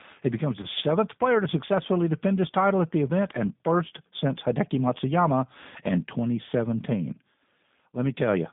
He becomes seventh player to successfully defend his title at the event and first since Hideki Matsuyama in 2017. Let me tell you,